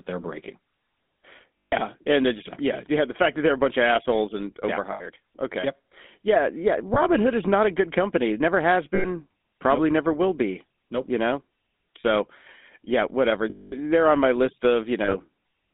that they're breaking. Yeah, and they just yeah yeah the fact that they're a bunch of assholes and overhired. Yeah. Okay. Yep. Yeah, yeah. Robinhood is not a good company. It never has been. Probably nope. never will be. Nope. You know. yeah, whatever. they're on my list of you know,